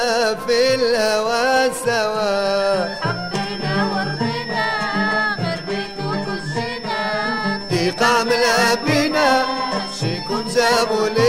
في الهوى سوا حبينا ورضينا غير بيتك الزينة ضيق عملها بينا شكون زابوه